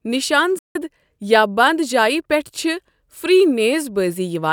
نشان زد یا بنٛد جایہِ پٮ۪ٹھ چھُ فری نیز بٲزی یِوان